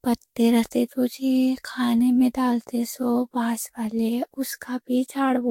پتے رہتے تو جی، کھانے میں ڈالتے سو؛ باز والے اس کا بھی جھاڑ